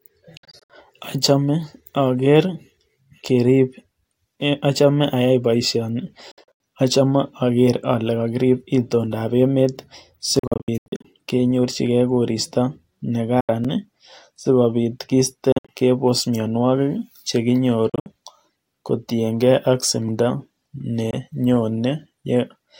Achome keker kerib, achome ayai boishoni, achome oker olee kakirib itondab emet sikobiit konyorchikee koristo nekaran sikobit kiste kebos mionwokik chekinyoru kotieng'e ak simndo nenyone